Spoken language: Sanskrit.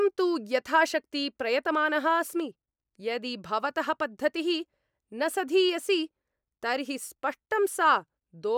तु यथाशक्ति प्रयतमानः अस्मि, यदि भवतः पद्धतिः न सधीयसी तर्हि स्पष्टं सा